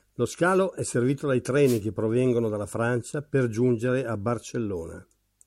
Lo scalo è servito dai treni che provengono dalla Francia per giungere a Barcellona.